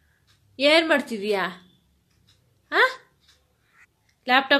ಏನು ಮಾಡ್ತಿದ್ದೀಯಾ ಹಾಂ ಲ್ಯಾಪ್ಟಾಪಲ್ಲಿ